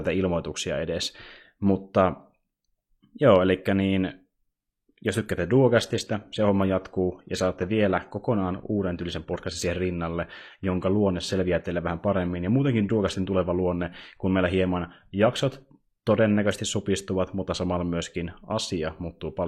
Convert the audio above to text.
tätä ilmoituksia edes. Mutta joo, eli niin, jos tykkäätte Duogastista, se homma jatkuu ja saatte vielä kokonaan uuden tyylisen podcastin siihen rinnalle, jonka luonne selviää teille vähän paremmin ja muutenkin Duogastin tuleva luonne, kun meillä hieman jaksot todennäköisesti supistuvat, mutta samalla myöskin asia muuttuu